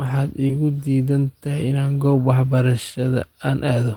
Maxad iikudiidantahy ina gobta waxbarashada aan aado?